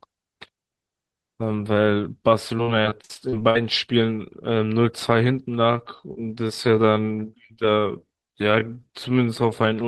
Ähm, weil Barcelona jetzt in beiden Spielen ähm, 0-2 hinten lag und das ja dann wieder, ja, zumindest auf ein